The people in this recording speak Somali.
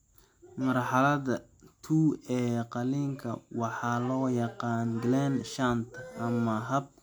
Marxaladda II ee qalliinka waxaa loo yaqaan Glenn shunt ama habka